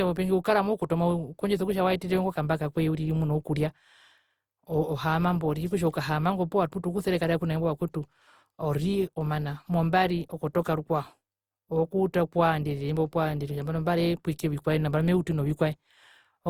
popengi ukara moukoto mo ukondja kutja waeterere ingo okambaka koye uriri mumuna oukurya ohaama mbo ori, okutja ukahaama ngo opuwo atuutu okuserekarera kuna imbo ovakwetu, ori, omana. Mombari okotoka rukwao. Ookuuta puwaanderere imbo puwaanderere kutja nambano mbari amepwike ovikwaye nu nambano mepwike ovikwaye,